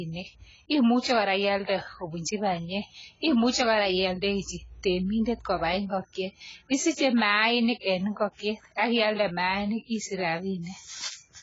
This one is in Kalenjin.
Imuche kora ialde kopunchi panyek, imuche kora ialdechi temindet kopai. Isiche maainik en ingokchetak ialde maainik isich rabinik.